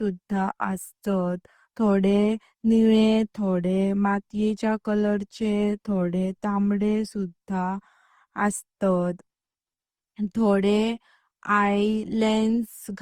सुधा असतात। थोडे निळे, थोडे माटयेच्या कलरचे थोडे, तांबडे सुधा असतात। थोडे आय लेंस